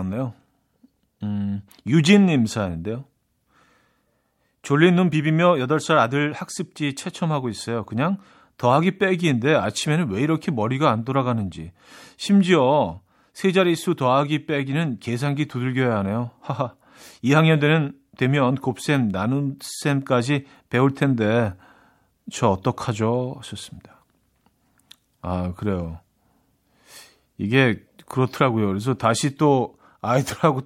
열었네요. 음, 유진님 사연인데요. 졸린 눈 비비며 8살 아들 학습지 채점하고 있어요. 그냥 더하기 빼기인데 아침에는 왜 이렇게 머리가 안 돌아가는지. 심지어 세 자릿수 더하기 빼기는 계산기 두들겨야 하네요. 하하. 2학년 되는, 되면 곱셈, 나눗셈까지 배울 텐데 저 어떡하죠? 하셨습니다. 아, 그래요. 이게 그렇더라고요. 그래서 다시 또 아이들하고